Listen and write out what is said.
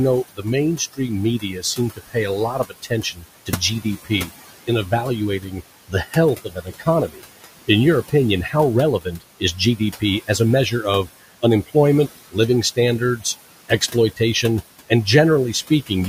know, the mainstream media seem to pay a lot of attention to GDP in evaluating the health of an economy. In your opinion, how relevant is GDP as a measure of unemployment, living standards, exploitation, and generally speaking,